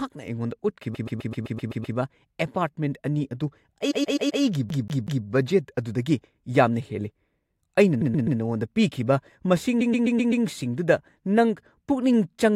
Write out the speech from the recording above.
ꯅꯍꯥꯛꯅ ꯑꯩꯉꯣꯟꯗ ꯎꯠꯈꯤꯕ ꯑꯦꯄꯥꯔꯠꯃꯦꯟꯠ ꯑꯅꯤ ꯑꯗꯨ ꯑꯩꯒꯤ ꯕꯗꯖꯦꯠ ꯑꯗꯨꯗꯒꯤ ꯌꯥꯝꯅ ꯍꯦꯜꯂꯤ꯫ ꯑꯩꯅ ꯅꯉꯣꯟꯗ ꯄꯤꯈꯤꯕ ꯃꯁꯤꯡꯁꯤꯡꯗꯨꯗ ꯅꯪ ꯄꯨꯛꯅꯤꯡ ꯆꯪꯅ